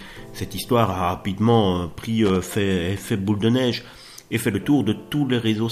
Cette histoire a rapidement euh, pris euh, effet boule de neige et fait le tour de tous les réseaux